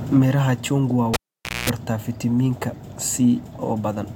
Midhaha chungwa gartaa fiitamiinka C oo badan.